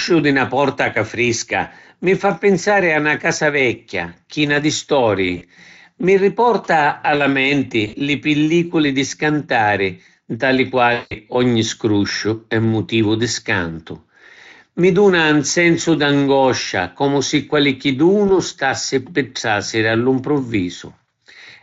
di na porta ca frisca mi fa pinsari a na casa vecchia china di storii, mi riporta a la menti li pilliculi di scantari nta li quali ogni scrusciu è mutivu di scantu. Mi duna un sensu di angoscia comu si qualichidunu stassi pi trasiri allu mpruvisu.